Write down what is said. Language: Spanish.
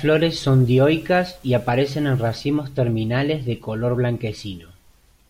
flores son dioicas, y aparecen en racimos terminales de color blanquecino.